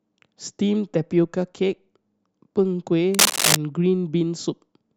steamed tapioca cake Png Kueh and green bean soup